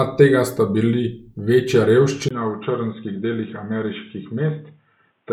tega sta bili večja revščina v črnskih delih ameriških mest